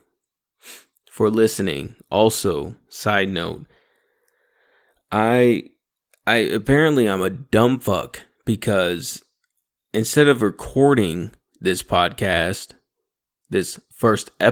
for listening. Also, side note, I I apparently I'm a dumb fuck because instead of recording this podcast, this first